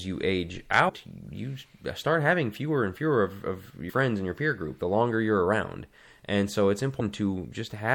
you age out, you start having fewer and fewer of, of your friends in your peer group the longer you're around. And so it's important to just have